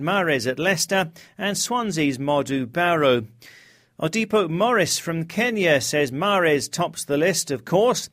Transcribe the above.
Mahrez at Leicester and Swansea's Modu Barrow. Odipo Morris from Kenya says Mahrez tops the list, of course,